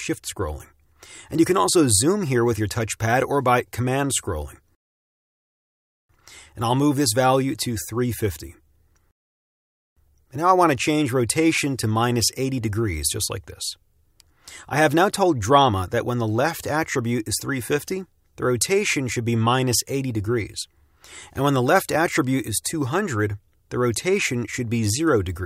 shift scrolling. And you can also zoom here with your touchpad or by command scrolling. And I'll move this value to 350. And now I want to change rotation to minus 80 degrees, just like this. I have now told Drama that when the left attribute is 350, the rotation should be minus 80 degrees. And when the left attribute is 200, the rotation should be 0